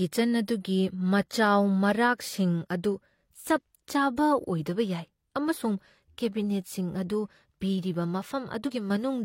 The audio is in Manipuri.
ꯀꯤꯆꯟ ꯑꯗꯨꯒꯤ ꯃꯆꯥꯎ ꯃꯔꯥꯛꯁꯤꯡ ꯑꯗꯨ ꯆꯞ ꯆꯥꯕ ꯑꯣꯏꯗꯕ ꯌꯥꯏ, ꯑꯃꯁꯨꯡ ꯀꯦꯕꯤꯅꯦꯠꯁꯤꯡ ꯑꯗꯨ ꯄꯤꯔꯤꯕ ꯃꯐꯝ ꯑꯗꯨꯒꯤ ꯃꯅꯨꯡꯗ